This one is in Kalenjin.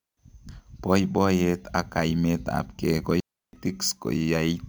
Boiboiyet ak kaimet ab kee tics koyaait